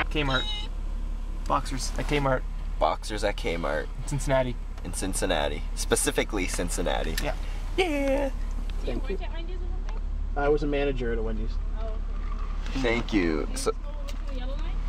Kmart. Boxers at Kmart. Boxers at Kmart. Cincinnati in Cincinnati, specifically Cincinnati. Yeah. Yeah. Thank you. I was a manager at a Wendy's. Oh, okay. Thank you. So